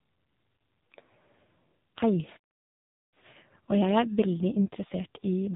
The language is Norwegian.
Hei, Og jeg er veldig interessert i